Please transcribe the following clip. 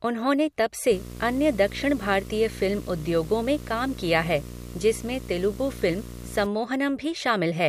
उन्होनें तब से अन्य दक्षिण भारतीय फिल्म उद्योगों में काम किया है, जिसमें तेलुगु फिल्म 'सम्मोहनम' भी शामिल